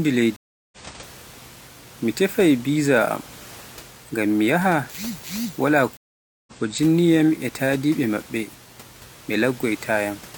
leydi, mi teffai visa ngam mi yahha wala ko jinniyan e tadeɓe maɓɓe, ɓe laggoita yam.